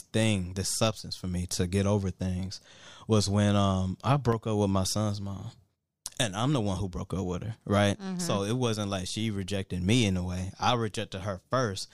thing, this substance for me to get over things was when um, I broke up with my son's mom and I'm the one who broke up with her, right? Mm-hmm. So it wasn't like she rejected me in a way. I rejected her first,